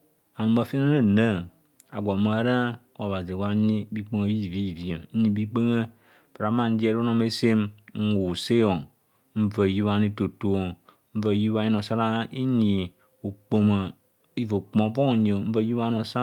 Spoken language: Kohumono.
anum aferna hanra agwwo mara obhazi gwa yina bhukpenga bhuvi bhuvi, nyi, bhikpenga, fanra nhumor njer runome sem nhur se o nva hiyubha anoetoto nva hiyubha ano sa ara hinyiokpoma hiva hokpoma honyi